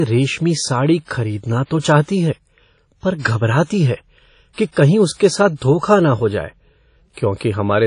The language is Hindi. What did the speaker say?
रेशमी साड़ी खरीदना तो चाहती है पर घबराती है कि कहीं उसके साथ धोखा न हो जाए, क्योंकि हमारे